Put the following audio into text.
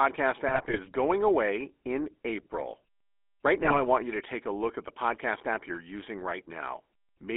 Podcast app is going away in April. Right now, I want you to take a look at the podcast app you're using right now. Maybe